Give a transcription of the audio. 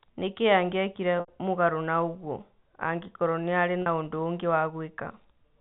Nĩkĩĩ angĩekire mũgarũ naũguo, angĩkorwo nĩarĩ naũndũ ũngĩ wa gwĩka.